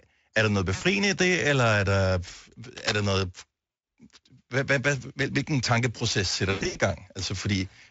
er der noget befriende i det, eller er der, er der noget... hvilken tankeproces sætter det i gang? Altså, fordi